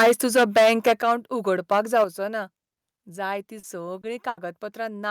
आयज तुजो bank account उगडपाक जावचो ना. जाय तीं सगळीं कागदपत्रां